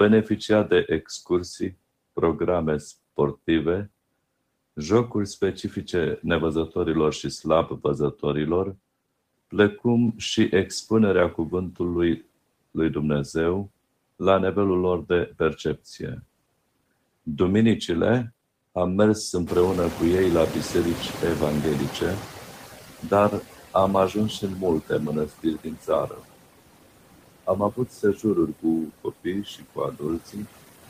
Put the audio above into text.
beneficiat de excursii, programe sportive, jocuri specifice nevăzătorilor și slab văzătorilor, plecum și expunerea cuvântului lui Dumnezeu, la nivelul lor de percepție. Duminicile am mers împreună cu ei la biserici evanghelice, dar am ajuns și în multe mănăstiri din țară. Am avut sejururi cu copii și cu adulții